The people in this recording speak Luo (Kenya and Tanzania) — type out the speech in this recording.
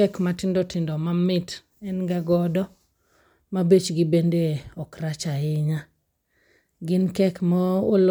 cake matindo tindo mamit en ga godo ma bechgi bende ok rach ahinya. Gin cake ma olos